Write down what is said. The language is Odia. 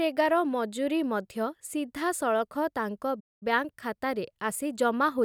ମନରେଗାର ମଜୁରୀ ମଧ୍ୟ ସିଧାସଳଖ ତାଙ୍କ ବ୍ୟାଙ୍କ୍‌ ଖାତାରେ ଆସି ଜମା